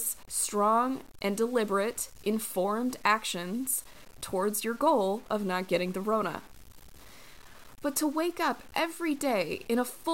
strong and deliberate, informed actions towards your goal of not getting the Rona but to wake up every day in a full